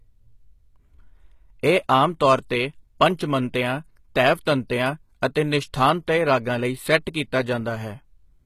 ਇਹ ਆਮ ਤੌਰ ਉੱਤੇ ਪੰਚਮੰਤਿਆ, ਧੈਵਤੰਤਿਆ ਅਤੇ ਨਿਸ਼ਠਾਂਤਯ ਰਾਗਾਂ ਲਈ ਸੈੱਟ ਕੀਤਾ ਜਾਂਦਾ ਹੈ।